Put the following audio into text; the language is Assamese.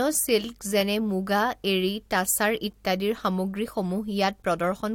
বন্যছিল্ক যেনে মুগা, এড়ী, তাছাৰ ইত্যাদিৰ সামগ্ৰীসমূহ ইয়াত প্ৰদৰ্শন